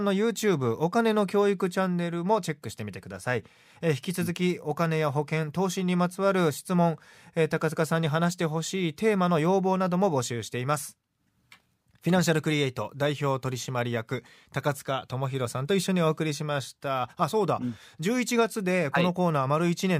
んの YouTube お金の教育チャンネルもチェックしてみてください。えー、引き続きお金や保険、投資にまつわる質問、えー、高塚さんに話してほしいテーマの要望なども募集しています。フィナンシャルクリエイト代表取締役高塚智博さんと一緒にお送りしましたあそうだ、うん、11月でこのコーナー丸1年